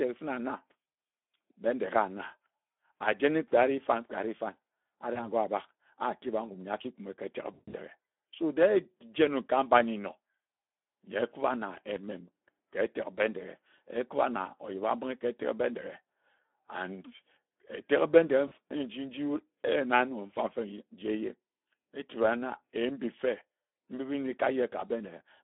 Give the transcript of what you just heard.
fene anar, Bendeghe anar ajene kpe areh fan kpe areh fan aregor aba akeba ngum nyi akikumi ka eteke Bendeghe so je ejenin ka mba nyi nnor nji ekiba na emem ka etek Bendeghe ekiba na ojebambinghi ka eteke Bnedeghe and eteke Bendeghe nji nji wud eyina anor mfa mfa njie eje etura na eyin mbi mfe mbibi nyi ekaja ka Bendeghe